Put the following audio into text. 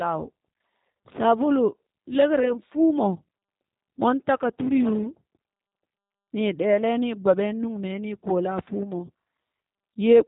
Sabulu lekren fuumo, mon ta ka turi yuu nii ɗee lee ni gboben nung mee nii koolaa fuumo, ye